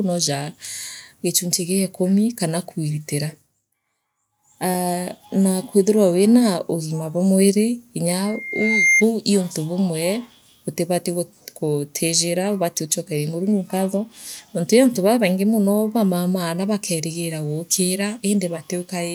nooja gichunchi gie kumi kana kwiritira aah naa kwithirwa winaa ugima bwa mwira nyaa aa bu uu niu ntubumwe utibati gu gutijira ubati guuchookagiria Murungi nkatho ontu ii antu babaingi mono bamamaa na bakeerigira indi batiukaiiraa